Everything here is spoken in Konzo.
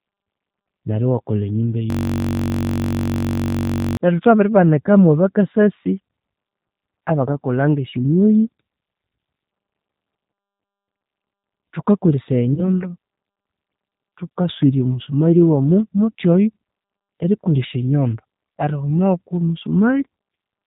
neryo iwakolha enyumba Neryo thwabiribanika mwa bakasasi abakakolha nge syanyuyi. Thukakolesaya enyondo, thukaswirya omusumalhi womu muthi oyo erikolesya enyondo. Erihuma wukomusumalhi,